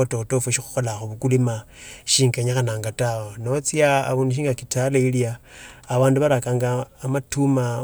mubwatoto irwe sikhokholakho bukulima singakenye khananga tawe. Natsia abundu tsingana kitale. ilia abandu barakanga amatuma